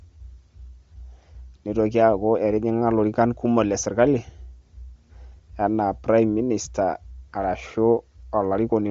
Nitoki aku etijing'a ilorikan kumok le sirkali, enaa prime minister arashu olarikoni